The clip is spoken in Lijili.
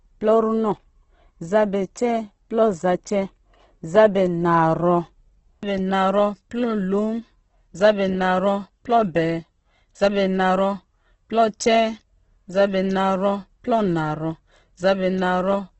plɔ runɔ, zabɛ cɛɛ plɔ zace, zabɛ naarɔ, zabɛ naarɔ plɔ lo, zabɛ naarɔ plɔ abɛɛ, zabɛ naarɔ plɔ acɛɛ, zabɛ naarɔ plɔ anaarɔ, zabɛ naarɔ